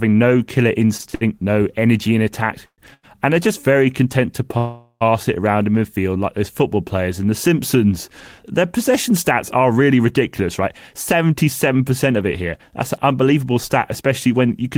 having no killer instinct, no energy in attack, and are just very content to pass it around in midfield like those football players in The Simpsons. Their possession stats are really ridiculous, right? 77% of it here. That's an unbelievable stat, especially when you